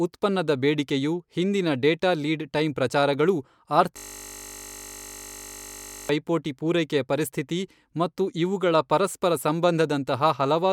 ಉತ್ಪನ್ನದ ಬೇಡಿಕೆಯು ಹಿಂದಿನ ಡೇಟಾ ಲೀಡ್ ಟೈಮ್ ಪ್ರಚಾರಗಳೂ ಆರ್ಥಿಕ ಪೈಪೋಟಿ ಪೂರೈಕೆಯ ಪರಿಸ್ಥಿತಿ ಮತ್ತು ಇವುಗಳ ಪರಸ್ಪರ ಸಂಬಂಧದಂತಹ ಹಲವಾರು